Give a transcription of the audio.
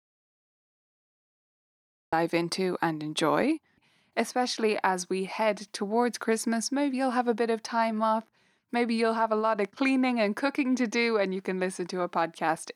dive into and enjoy. Especially as we head towards Christmas, maybe you'll have a bit of time off Maybe you'll have a lot of cleaning and cooking to do, and you can listen to a podcast